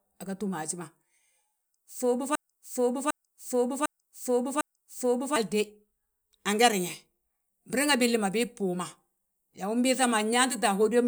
aga túm a haji ma. Ŧuubu gɓaali de, ange riŋe, briŋ billi ma bii bbuuma. Yaa umbiiŧama anyaantite a hódi wembe